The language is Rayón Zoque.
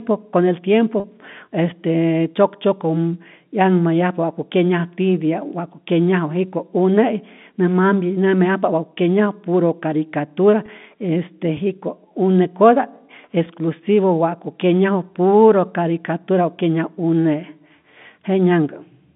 con el tiempo este tzyoktzyom 'yanhmayajpa wa'ku kyenyaj titi'ap wa'ku kyenyaju, jiko une' näjmampya't näjmayajpa't wa'ku kyenaju puro caricatura, este jiko' une'kota esclusivo wa'ku kyenyaju puro caricatura wa'ku kyenyaju une', jenyanhkä'.